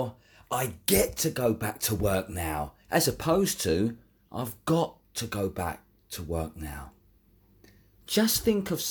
I get to go back to work now, as opposed to, I've got to go back to work now. Just think of